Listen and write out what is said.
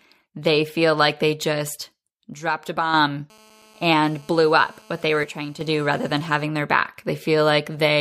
they feel like they just dropped a bomb and blew up what they were trying to do rather than having their back. They feel like they